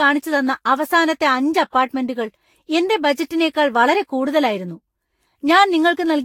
കാണിച്ചുതന്ന അവസാനത്തെ അഞ്ച് അപ്പാർട്ട്മെന്റുകൾ എന്‍റെ ബജറ്റിനേക്കാൾ വളരെ കൂടുതലായിരുന്നു. ഞാൻ നിങ്ങൾക്ക് നൽകിയ